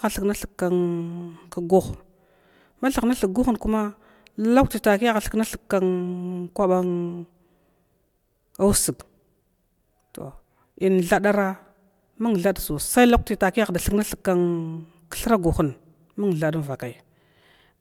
athukan thug guha kwaban usg, to in thadara mung thada susai lakuti taki ata thuklma thug kthra guha,